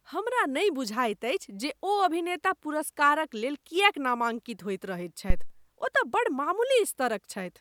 हमरा नहि बुझाइत अछि जे ओ अभिनेता पुरस्कारक लेल किएक नामांकित होइत रहैत छथि। ओ तँ बड़ मामूली स्तरक छथि।